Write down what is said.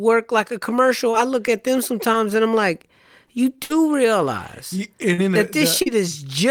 work like a commercial. I look at them sometimes and I'm like, you do realize you, that the, this the, shit is just